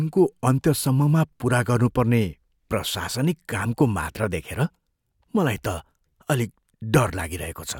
दिनको अन्त्यसम्ममा पुरा गर्नुपर्ने प्रशासनिक कामको मात्रा देखेर मलाई त अलिक डर लागिरहेको छ।